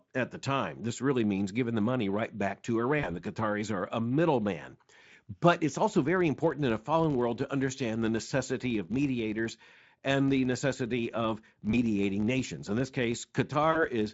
at the time, this really means giving the money right back to Iran. The Qataris are a middleman. But it's also very important in a fallen world to understand the necessity of mediators and the necessity of mediating nations. In this case, Qatar is